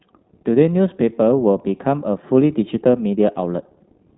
today newspaper will become a fully digital media outlet